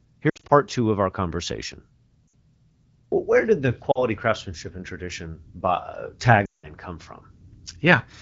Here's part two of our conversation. Well, where did the quality craftsmanship and tradition uh, tagline come from? Yeah.